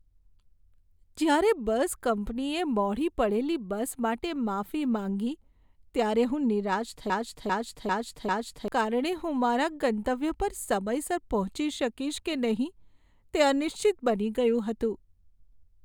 જ્યારે બસ કંપનીએ મોડી પડેલી બસ માટે માફી માંગી ત્યારે હું નિરાશ થઈ કારણે હું મારા ગંતવ્ય પર સમયસર પહોંચી શકીશ કે નહીં તે અનિશ્ચિત બની ગયું હતું.